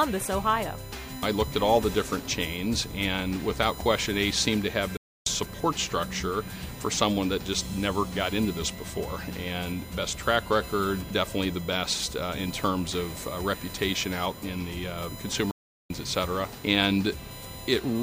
Columbus, Ohio. I looked at all the different chains, and without question, they seemed to have the best support structure for someone that just never got into this before. And best track record, definitely the best uh, in terms of uh, reputation out in the uh, consumers' minds, et cetera. And it